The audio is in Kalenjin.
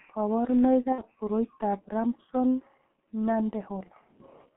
kabarunoikab koroitoab Rabson Mendenhall?